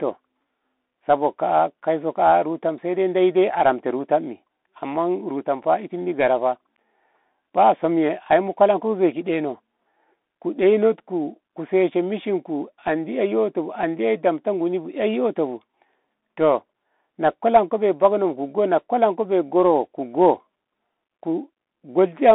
sabok ka. a kaiso ka. a rutam sai dai ndeyi dai a ramte rutanni amma rutam fa itin ni gyera fa da som ye aimu kolanko zei ki ɗeino ku ɗeinok ku ku seshe mishiku andi ei ƙoto bu andi ei damta nguni bu andi ƙoto toh na ku kolanko bei babbno ku go ngu kolanko bei goro ngu go ku golti